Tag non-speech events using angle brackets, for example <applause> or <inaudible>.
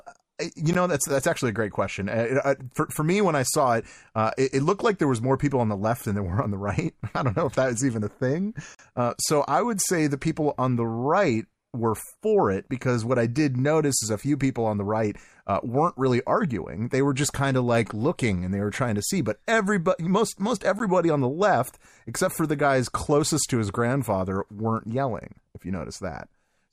you know that's that's actually a great question uh, uh, for, for me when i saw it, uh, it, it looked like there was more people on the left than there were on the right <laughs> i don't know if that is even a thing uh, so i would say the people on the right were for it because what I did notice is a few people on the right uh, weren't really arguing. They were just kind of like looking and they were trying to see. But everybody, most most everybody on the left, except for the guys closest to his grandfather, weren't yelling. If you notice that.